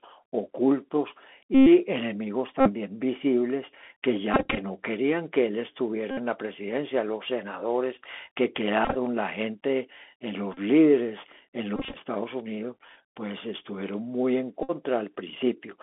ocultos y enemigos también visibles que ya que no querían que él estuviera en la presidencia, los senadores que quedaron, la gente, eh, los líderes en los Estados Unidos, pues estuvieron muy en contra al principio.